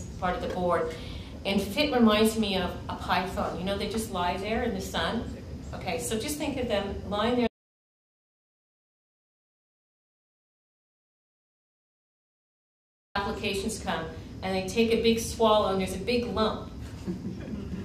part of the board. And FIT reminds me of a python. You know, they just lie there in the sun. Okay, so just think of them lying there applications come, and they take a big swallow, and there's a big lump.